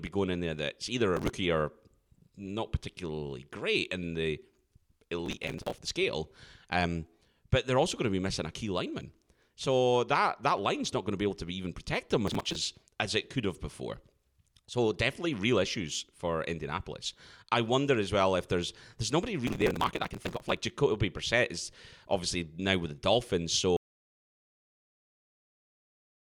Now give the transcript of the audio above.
be going in there that's either a rookie or not particularly great in the elite end of the scale, um, but they're also going to be missing a key lineman. So that that line's not going to be able to even protect them as much as as it could have before. So definitely real issues for Indianapolis. I wonder as well if there's there's nobody really there in the market that I can think of. Like Jacoby Brissett is obviously now with the Dolphins, so